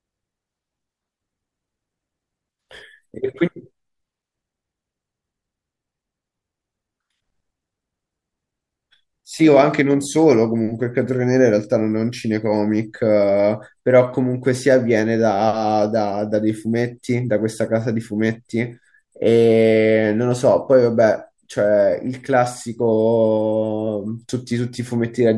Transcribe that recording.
E quindi Sì, o anche non solo, comunque il cartone nero in realtà non è un cinecomic, eh, però comunque sia viene da, da- da dei fumetti, da questa casa di fumetti, e non lo so, poi vabbè, cioè il classico, tutti, tutti i fumetti da